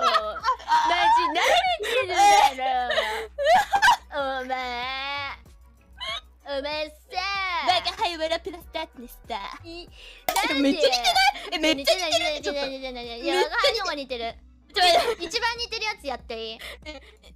お前さ我が輩はラプラスダークネスだなんでめっちゃ似てないえ、めっちゃ似てるちょっと似が輩の方似てる一番似てるやつやっていいね